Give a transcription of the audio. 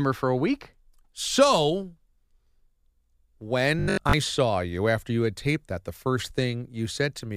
for a week. So, when I saw you after you had taped that, the first thing you said to me